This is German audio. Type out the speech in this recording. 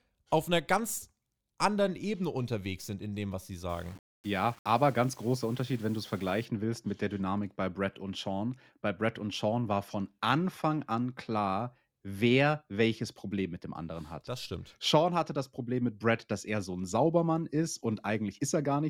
auf einer ganz anderen Ebene unterwegs sind in dem, was sie sagen. Ja, aber ganz großer Unterschied, wenn du es vergleichen willst mit der Dynamik bei Brett und Sean. Bei Brett und Sean war von Anfang an klar, wer welches Problem mit dem anderen hat. Das stimmt. Sean hatte das Problem mit Brett, dass er so ein Saubermann ist und eigentlich ist er gar nicht